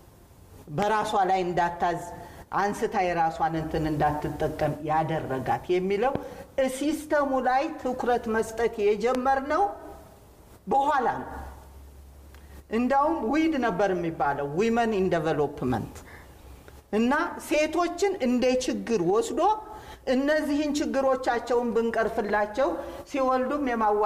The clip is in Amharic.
በራሷ ላይ እንዳታዝ አንስታ የራሷን እንትን እንዳትጠቀም ያደረጋት የሚለው ሲስተሙ ላይ ትኩረት መስጠት የጀመርነው በኋላ ነው። እንዳውም ዊድ ነበር የሚባለው ዊመን ኢን ዴቨሎፕመንት እና ሴቶችን እንደ ችግር ወስዶ እነዚህን ችግሮቻቸውን ብንቀርፍላቸው ሲወልዱም የማዋለጃ